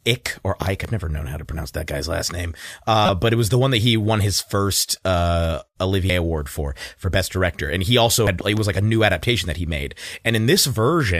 Ick or Ike. I've never known how to pronounce that guy's last name. Uh, but it was the one that he won his first uh, Olivier Award for for Best Director, and he also had it was like a new adaptation that he made. And in this version,